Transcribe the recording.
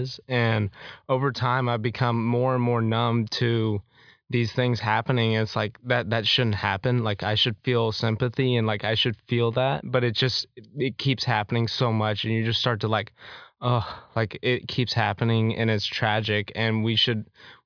And over time, I've become more and more numb to these things happening. It's like that that shouldn't happen. Like I should feel sympathy and like I should feel that, but it just it keeps happening so much, and you just start to like, oh, like it keeps happening, and it's tragic, and we should